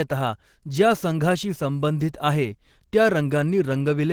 ज्या संघाशी संबंधित आहे त्या रंगांनी रंगविले